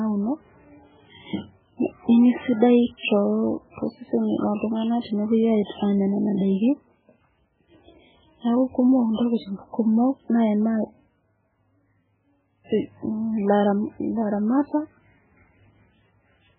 nauno, nemesidai toseseni loltungani tenepuoi aanya niana daikin, neeku kumok intokitin kumok naimaa ilaramatak